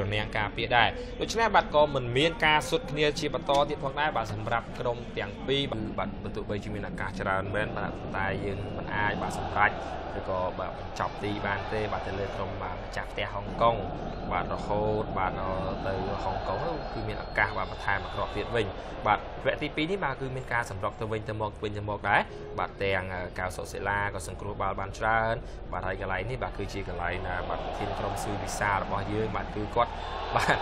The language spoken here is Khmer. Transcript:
នាំងការពារដែរដូច្នេះបាទក៏មិនមានការសុទ្ធគ្នាជាបន្តទៀតផងដែរបាទសម្រាប់ក្រុមទាំងពីរបាទបើទោះបីជាមានឱកាសច្រើនមែនបាទតែយើងមិនអាចបាទសម្រេចឬក៏បាទបញ្ចប់ទីបានទេបាទទៅលើក្រុមបាទម្ចាស់ផ្ទះហុងកុងបាទរហូតបាទទៅហុងកុងគឺមានឱកាសបាទបន្ថែមអាក្រក់ទៀតវិញបាទវគ្គទី2នេះបាទគឺមានការសម្រុកទៅវិញទៅមកវិញទៅមកដែរបាទទាំងកៅសុសិលាក៏សង្គ្រោះបាល់បានច្រើនបាទហើយកន្លែងនេះបាទគឺជាកន្លែងណាបាទប្រធានក្រុមស៊ូវិសារបស់យើង បាទគឺគាត់បាទ